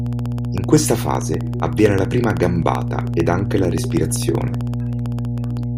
In questa fase avviene la prima gambata ed anche la respirazione.